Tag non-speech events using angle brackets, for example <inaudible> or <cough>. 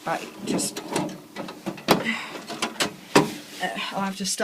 by just... <sighs> I'll have to stop